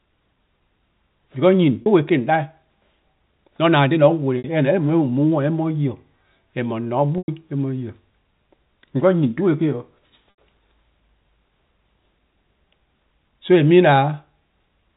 because 'nyne :on 'dhu 'dih-eh me-: :on 'da-dih-eh, :mor :on ne dha :dha :daa :mor eh :ne 'de nao' :mor :on wele-eh eh mu :on worn-' eh mu 'de :yi, :eh :moe :on :ne 'de 'gbu 'weh eh mu 'de :yi. Because 'nyne :on 'dhu-dih-eh me 'o. so it means that,.